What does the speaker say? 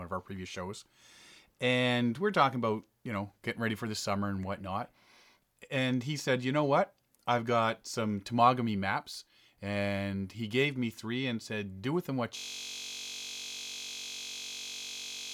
of our previous shows, and we're talking about you know getting ready for the summer and whatnot, and he said, you know what, I've got some Temagami maps, and he gave me three and said, do with them what